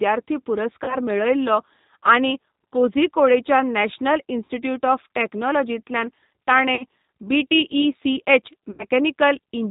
विद्यार्थी पुरस्कार मेळयल्लो आनी कोझीकोडेच्या नॅशनल इन्स्टिट्यूट ऑफ टेक्नॉलॉजींतल्यान ताणें बीटीईसीएच मेकॅनिकल